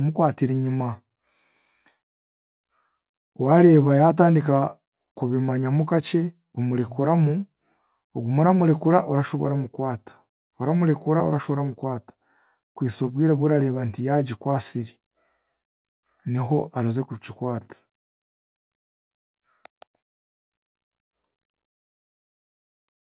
omukwatiire enyima. Waareeba yaatandika kubimanyamu kakye, omurekuramu, oguma oramurekura orashuba oramukwata, oramurekura orashuba oramukwata kuhisa obwire bworareeba nti yaagikwasire. Niho araaze kugikwata.